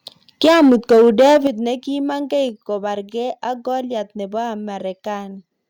Kiamuat kou David nikimangei kobargei ak Goliat nebo Marekani.